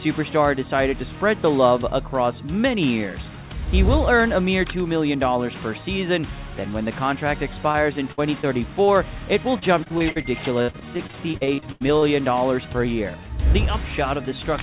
superstar decided to spread the love across many years. He will earn a mere $2 million per season, then when the contract expires in 2034, it will jump to a ridiculous $68 million per year. The upshot of this structure